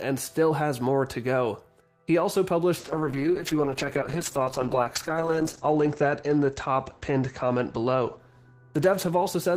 and still has more to go. He also published a review if you want to check out his thoughts on Black Skylands, I'll link that in the top pinned comment below. The devs have also said